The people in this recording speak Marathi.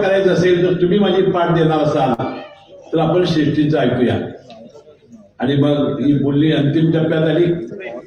करायचं असेल तर तुम्ही माझी पाठ देणार असाल तर आपण श्रेष्ठींचं ऐकूया आणि मग ही बोलणी अंतिम टप्प्यात आली